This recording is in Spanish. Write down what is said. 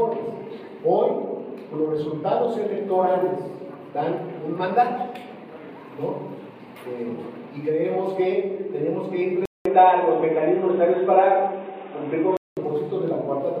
Hoy, los resultados electorales dan un mandato eh, y creemos que tenemos que implementar los mecanismos necesarios para cumplir con los propósitos de la cuarta